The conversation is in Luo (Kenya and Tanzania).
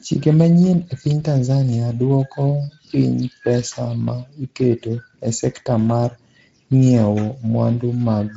Chike manyien e piny Tanzania dwoko piny pesa ma iketo e sekta mar ng’iewo mwandu mag